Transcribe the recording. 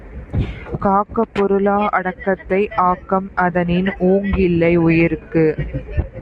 காக்க பொருளா அடக்கத்தை ஆக்கம் அதனின் உங்கு இல்லை உயிர்க்கு.